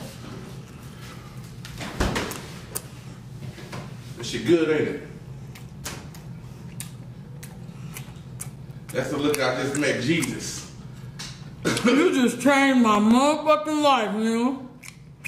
She good, ain't it? That's the look I just met Jesus. you just changed my motherfucking life, you know.